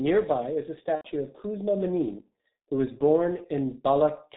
Nearby is a statue of Kuzma Minin, who was born in Balakhna.